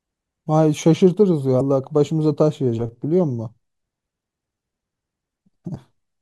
Vay şaşırtırız ya Allah başımıza taş yiyecek biliyor musun?